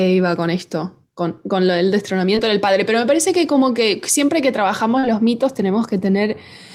qué iba con esto con, lo del destronamiento del padre, pero me parece que como que siempre que trabajamos los mitos tenemos que tener